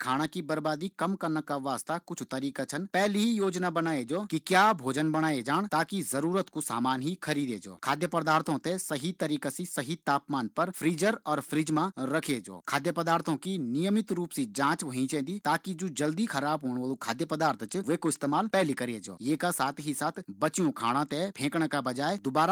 खाना की बर्बादी ते कम कन्ना का वास्ता कुछ तरीका छन, पैली ई योजना बनाये जौ कि क्या भोजन बणोंन ताकि दूकान से हमसिर्फ़ वे ही समान ते ल्यों, खाद्य पदार्थो ते सही तरीका सी फ्रिजर और फ्रिज मा रखये जौ, जु सामान पैली खराब होण वालू च वैते पैली ही बनाये जौ। बासी खाना ते दुबारा